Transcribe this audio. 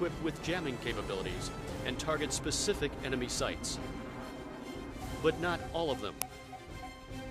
equipped with jamming capabilities and target specific enemy sites. But not all of them.